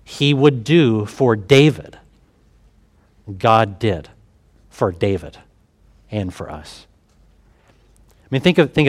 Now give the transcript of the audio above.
he would do for David, God did for David and for us. I mean, think of, think